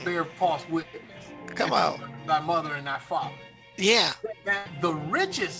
mm. bear false witness. Come on. Thy mother and thy father. Yeah. That, the riches